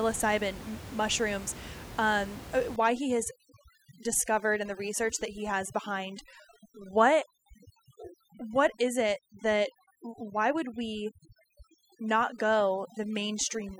psilocybin, m- mushrooms, um, uh, why he has discovered and the research that he has behind what what is it that why would we not go the mainstream